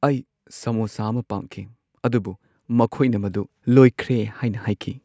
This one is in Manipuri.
ꯑꯩ ꯁꯥꯃꯣꯁꯥ ꯑꯃ ꯄꯥꯝꯈꯤ ꯑꯗꯨꯕꯨ ꯃꯈꯣꯏꯅ ꯃꯗꯨ ꯂꯣꯏꯈ꯭ꯔꯦ ꯍꯥꯏꯅ ꯍꯥꯏꯈꯤ꯫